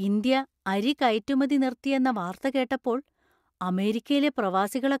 India അരി കയറ്റുമതി നിർത്തിയെന്ന വാർത്ത കേട്ടപ്പോൾ അമേരിക്കയിലെ പ്രവാസികളൊക്കെ